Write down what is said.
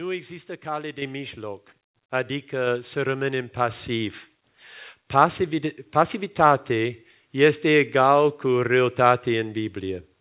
există cale de mijloc, adică să rămânem pasivi. Pasivitate este egal cu răutate în Biblie.